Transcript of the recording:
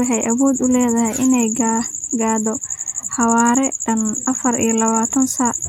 waxay awood u leedahay inay gaadho xawaare dhan